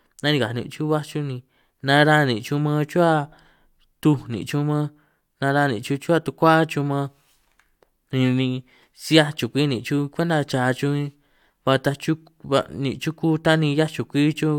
nanikàj nìn' chuj baj chuj ni nara nìn' chuj man chuhuâ tuj nìn' chuj man, nara nìn' chuj chuhuâ tukuâ chuj man ninin si 'hiaj chukwi nìn' chuj kwenta cha chuj bin, ba taj chu' ba nìn' chuku tan ni 'hiaj chukwi chuj